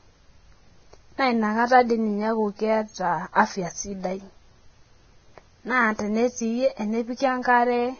na inakata di ninye eku keeta afya sidai. Naa tenetii enepiki enkare,